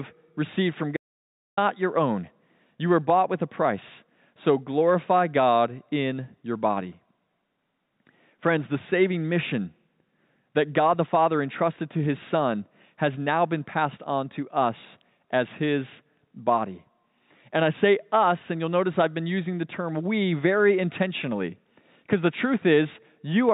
have received from not your own. You were bought with a price. So glorify God in your body. Friends, the saving mission that God the Father entrusted to his Son has now been passed on to us as his body. And I say us, and you'll notice I've been using the term we very intentionally, because the truth is, you